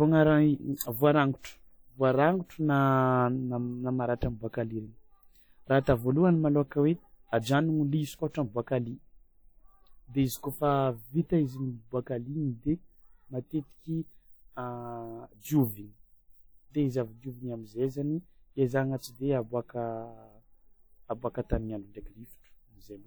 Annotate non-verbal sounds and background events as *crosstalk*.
raha i n- voarangotro vorangotro na na na maratra miboàka lia regny, raha ata voalohany malôhaka hoe ajanogno lia izy koa ohatra miboàka lia *noise* de izy kaofa vita izy miboàka lia igny de matetiky *hesitation* diovigny de izy avy diovigny am'izay zany ezahagna tsy de aboàka aboàka atanign'andro ndraiky rivotro am'zay mbô